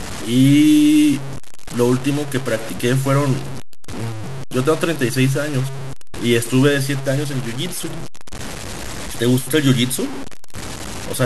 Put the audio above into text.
y lo último que practiqué fueron, mm, yo tengo 36 años y estuve 7 años en jiu-jitsu. ¿Te gusta el jiu-jitsu? ¿O sabes